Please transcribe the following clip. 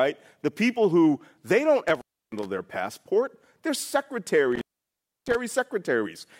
right? The people who they don't their passport, their secretaries secretaries